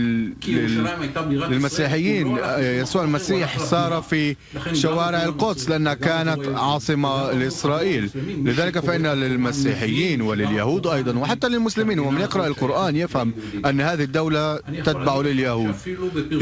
لل... للمسيحيين يسوع المسيح سار في شوارع القدس لأنها كانت عاصمة لإسرائيل لذلك فإن للمسيحيين ولليهود أيضا وحتى للمسلمين ومن يقرأ القرآن يفهم أن هذه الدولة تتبع لليهود